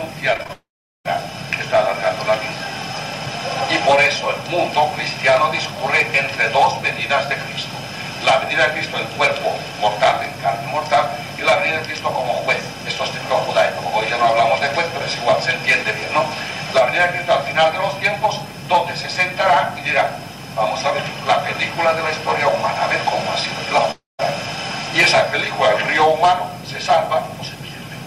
anunciarnos vendrá, está alargando la vida. Y por eso el mundo cristiano discurre entre dos venidas de Cristo. La venida de Cristo en cuerpo mortal, en carne mortal, y la venida de Cristo como juez. Esto es típico judaico, hoy ya no hablamos de juez, pero es igual, se entiende bien, ¿no? La venida de Cristo al final de los tiempos, donde se sentará y dirá, vamos a ver la película de la historia humana, a ver cómo así la juzgarán. Y esa película, el río humano, se salva o se pierde.